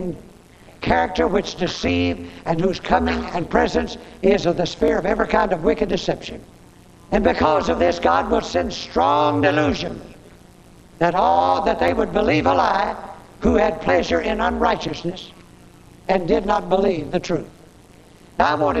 character which deceive and whose coming and presence is of the sphere of every kind of wicked deception. And because of this, God will send strong delusion that all that they would believe a lie who had pleasure in unrighteousness and did not believe the truth. Now, I wanted